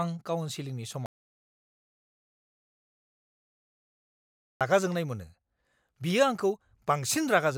आं काउन्सिलिं समाव रागा जोंनाय मोनो। बियो आंखौ बांसिन रागा